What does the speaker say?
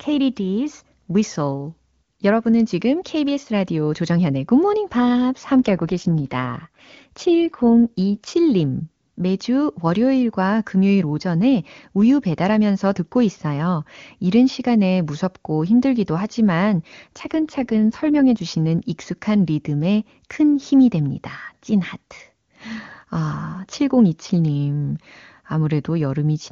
Katie D's Whistle. 여러분은 지금 KBS 라디오 조정현의 Good o m r n n i 굿모닝 팝스 함께하고 계십니다. 7027님. 매주 월요일과 금요일 오전에 우유 배달하면서 듣고 있어요. 이른 시간에 무섭고 힘들기도 하지만 차근차근 설명해 주시는 익숙한 리듬에 큰 힘이 됩니다. 찐 하트. 아, 7027님. 아무래도 여름이